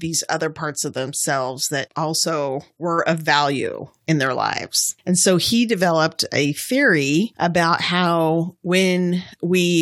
these other parts of themselves that also were of value in their lives. And so he developed a theory about how when we